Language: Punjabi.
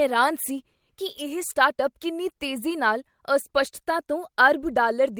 ਹੈਰਾਨ ਸੀ ਕੀ ਇਹ ਸਟਾਰਟਅੱਪ ਕਿੰਨੀ ਤੇਜ਼ੀ ਨਾਲ ਅਸਪਸ਼ਟਤਾ ਤੋਂ ਅਰਬ ਡਾਲਰ